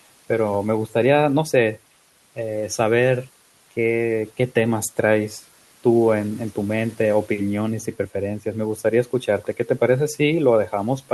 pero me gustaría, no sé, eh, saber qué, qué temas traes tú en, en tu mente, opiniones y preferencias. Me gustaría escucharte. ¿Qué te parece si lo dejamos